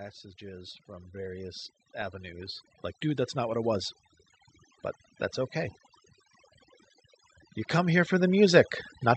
messages from various avenues like, dude, that's not what it was. But that's okay. You come here for the music, not for the